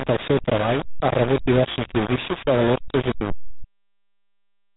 del seu treball ha rebut diversos judicis de valor positius.